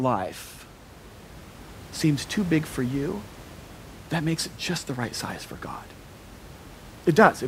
life seems too big for you, that makes it just the right size for God. It does. It